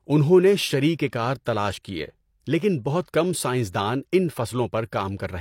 انہوں نے شریک کار تلاش کیے، لیکن بہت کم سائنسدان اِن فصلوں پر کام کر رہے